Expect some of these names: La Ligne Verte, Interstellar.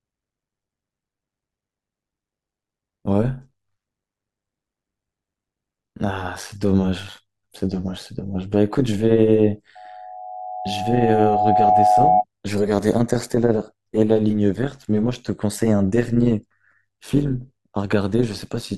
ouais. Ah, c'est dommage. C'est dommage, c'est dommage. Bah écoute, je vais, je vais euh, regarder ça. Je vais regarder Interstellar et La Ligne Verte. Mais moi, je te conseille un dernier film à regarder. Je sais pas si